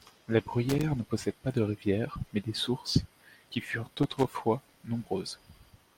Labruyère ne possède pas de rivière, mais des sources, qui furent autrefois nombreuses.